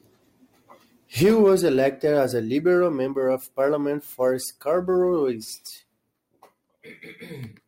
He was elected as the Liberal Member of Parliament for Scarborough East.